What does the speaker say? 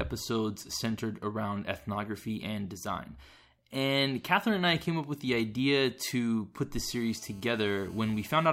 episodes centered around ethnography and design. And Catherine and I came up with the idea to put this series together when we found out